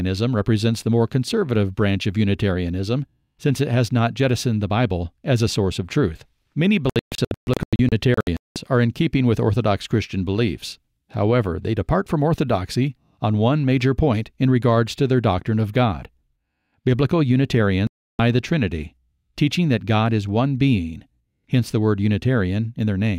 represents the more conservative branch of Unitarianism since it has not jettisoned the Bible as a source of truth. Many beliefs of biblical Unitarians are in keeping with Orthodox Christian beliefs. However, they depart from orthodoxy on one major point in regards to their doctrine of God. Biblical Unitarians deny the Trinity teaching that God is one being, hence the word Unitarian in their name.